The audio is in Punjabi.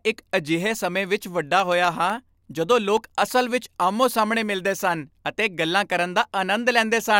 ਇੱਕ ਅਜਿਹੇ ਸਮੇਂ ਵਿੱਚ ਵੱਡਾ ਹੋਇਆ ਹਾਂ ਜਦੋਂ ਲੋਕ ਅਸਲ ਵਿੱਚ ਆਹਮੋ ਸਾਹਮਣੇ ਮਿਲਦੇ ਸਨ ਅਤੇ ਗੱਲਾਂ ਕਰਨ ਦਾ ਅਨੰਦ ਲੈਂਦੇ